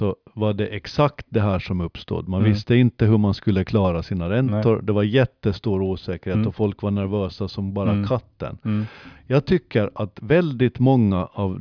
så var det exakt det här som uppstod. Man mm. visste inte hur man skulle klara sina räntor. Nej. Det var jättestor osäkerhet mm. och folk var nervösa som bara mm. katten. Mm. Jag tycker att väldigt många av